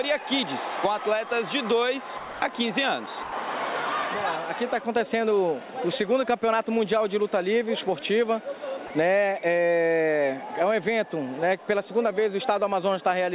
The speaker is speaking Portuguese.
Kids, com atletas de 2 a 15 anos. aqui está acontecendo o segundo Campeonato Mundial de Luta Livre Esportiva. Né, é, é um evento né, que pela segunda vez o Estado do Amazonas está